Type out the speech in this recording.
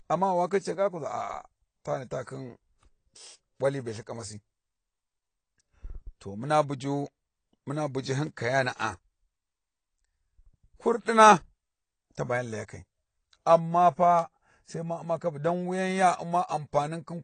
amma ghani wa khin cani Sai wa kuʒa a'a ta ni ta khin lth wali be Lthiƙamasi. To muna buju muna bujihyun kayana'a, kurɗina ta ba yan Layakai, amma pa Sai ma u'ma kappa dan wuyan pa ya u'ma amfanin khin,